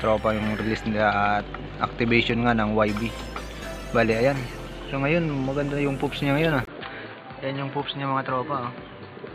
tropa yung release nila at activation nga ng YB bali ayan so ngayon maganda yung poops niya ngayon ah ayan yung poops niya mga tropa ah.